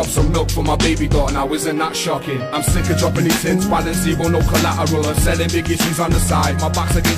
some milk for my baby daughter now, isn't that shocking? I'm sick of dropping these hints, balance evil, no collateral. I'm selling big issues on the side. My back's against